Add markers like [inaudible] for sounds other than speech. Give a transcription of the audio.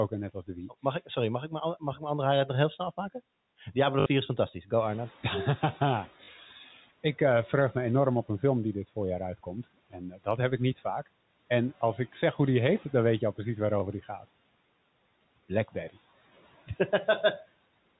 net als de wie. Mag ik, sorry, mag ik, mijn, mag ik mijn andere highlight nog heel snel afmaken? Diablo 4 is fantastisch. Go Arnold. [laughs] ik uh, verheug me enorm op een film die dit voorjaar uitkomt. En eh, dat heb ik niet vaak. En als ik zeg hoe die heet, dan weet je al precies waarover die gaat. Blackberry. [laughs]